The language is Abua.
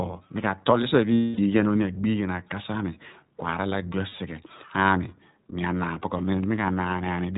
mi ka tol li siphe igbighian pho akasiami ka arahia agbi osighe ami ku mi agbi oonaani opo ku amem di ma ka anaani ani